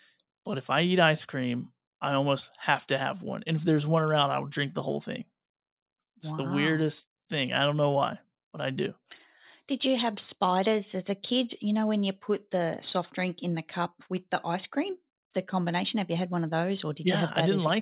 But if I eat ice cream, I almost have to have one. And if there's one around, I will drink the whole thing. It's wow. the weirdest thing. I don't know why, but I do. Did you have spiders as a kid? You know, when you put the soft drink in the cup with the ice cream, the combination. Have you had one of those, or did yeah, you have? That I didn't like